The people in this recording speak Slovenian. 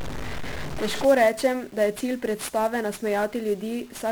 Težko rečem, da je cilj predstave nasmejati ljudi